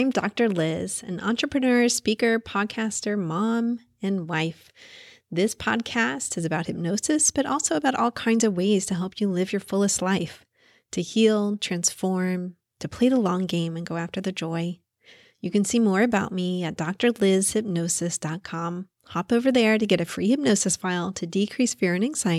Dr. Liz, an entrepreneur, speaker, podcaster, mom, and wife. This podcast is about hypnosis, but also about all kinds of ways to help you live your fullest life, to heal, transform, to play the long game and go after the joy. You can see more about me at drlizhypnosis.com. Hop over there to get a free hypnosis file to decrease fear and anxiety